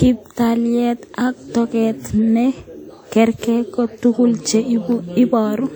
Kiptaleit ak toket ne karkei ko tuguk che iboru